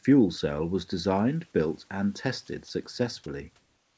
fuel cell was designed, built, and tested successfully.